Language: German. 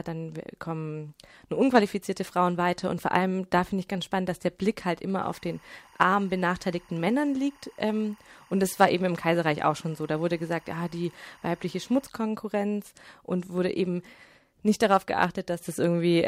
dann kommen nur unqualifizierte Frauen weiter. Und vor allem, da finde ich ganz spannend, dass der Blick halt immer auf den armen, benachteiligten Männern liegt. Ähm, und das war eben im Kaiserreich auch schon so. Da wurde gesagt, ja, ah, die weibliche Schmutzkonkurrenz und wurde eben nicht darauf geachtet, dass das irgendwie